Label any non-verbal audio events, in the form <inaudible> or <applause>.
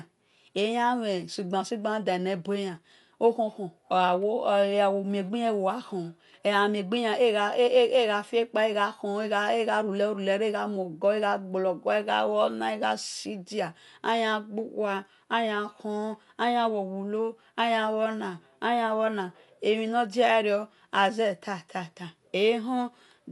ena mhen shi-gban-shigbon mhen iboan okho-khon o a wo khon egha mie gbi an <hesitation> egba khon egha rule yo rule re egha muogo agha shui dia aya wulo aya luona emhinodiaro aze tata ehon